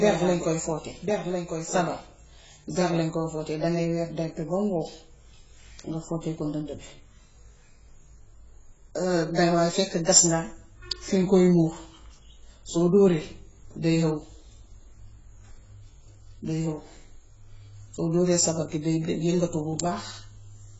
koy ràbbee. Der lañ koy fóotee. Sabar der lan koy footee. Dangay weer der bi bam wow nga fóotee ko ndënd bi fekk gas nga fiŋ koy muur, soo dóoree day hëw, day hëw. Soo dóoree sabar gi day day yëngatu bu baax